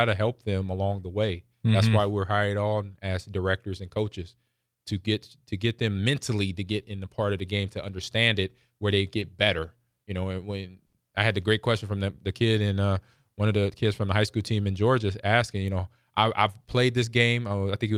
to help them along the way. Mm-hmm. That's why we're hired on as directors and coaches to get to get them mentally to get in the part of the game to understand it where they get better. You know, and when I had the great question from the, the kid and uh, one of the kids from the high school team in Georgia asking, you know, I, have played this game. Oh, I think he